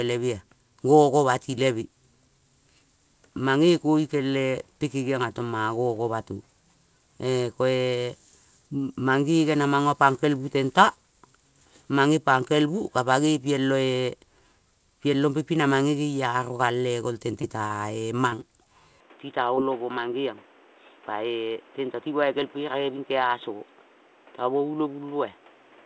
le me ea ngo gobati leme. Mange kongikelneepe kengiong ea to mang ngo gobato. Ee ko e mange nge na mango panke bu tento, mange pakel bu ka pangoi pielo pielo pi namange ngeiaro gal e gol tente ta e mang. Ti ta olo mo mangeiong tit ta tento ti bai kel pereve bing keago tamo ulobul mo ea, kolo